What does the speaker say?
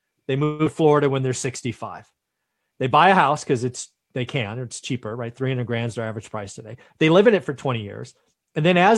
they move Florida when they're 65. They buy a house because it's they can, it's cheaper, right? 300 grand is their average price today. They live in it for 20 years. And then as